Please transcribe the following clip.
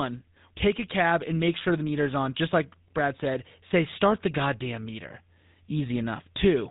take a cab and make sure the meter's on, just like Brad said. Say, start the goddamn meter. Easy enough. Two,